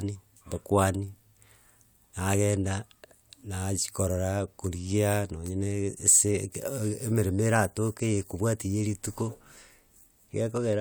mbakwanie nagenda nachia korora korigia nonye naaa ase eke eh emeremo eratoke ya ekobwatia ya rituko gekogera